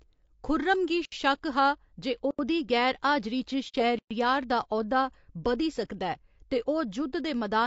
खुर्रम गी शक्क हा जे ओह्‌‌‌दी गैर हाजरी च शहरयार दा औह्‌दा बधी सकदा ऐ ते ओह्‌‌ जुद्ध दे मैदान